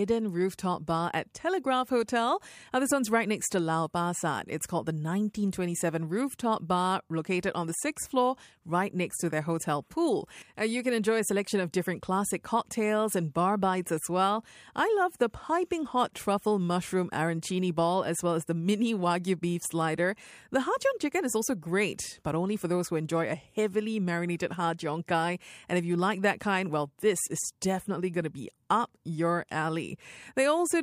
hidden rooftop bar at Telegraph Hotel. Uh, this one's right next to Lau Pa Sat. It's called the 1927 Rooftop Bar, located on the sixth floor, right next to their hotel pool. Uh, you can enjoy a selection of different classic cocktails and bar bites as well. I love the piping hot truffle mushroom arancini ball, as well as the mini wagyu beef slider. The Har Cheong chicken is also great, but only for those who enjoy a heavily marinated Hard Har Cheong Gai. And if you like that kind, well, this is definitely going to be up your alley. They also